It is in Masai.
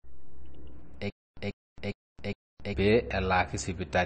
pee elaaki sipitali